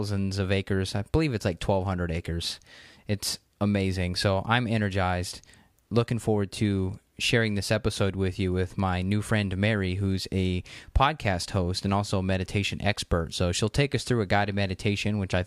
thousands of acres. I believe it's like 1,200 acres. It's amazing. So I'm energized. Looking forward to sharing this episode with you with my new friend Mary, who's a podcast host and also a meditation expert. So she'll take us through a guided meditation, which I